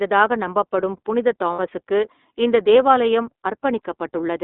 செய்ததாக நம்பப்படும் புனித தாமஸுக்கு இந்த தேவாலயம் அர்ப்பணிக்கப்பட்டுள்ளது.